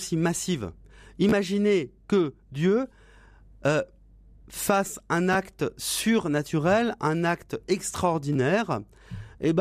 aussi massive. Imaginez que Dieu euh, fasse un acte surnaturel, un acte extraordinaire, eh